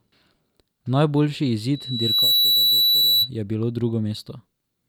Najboljši izid dirkaškega doktorja je bilo drugo mesto.